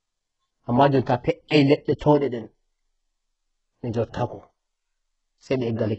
donamma jon ta fea'ai ledde nden nde jottako sai nde egga lekki